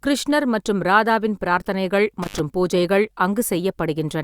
கிருஷ்ணர் மற்றும் ராதாவின் பிரார்த்தனைகள் மற்றும் பூஜைகள் அங்கு செய்யப்படுகின்றன.